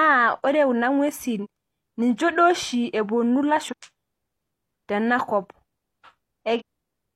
naa ore kuna ng'uesin ninche duo oshi eponu ilashumpa tenakop.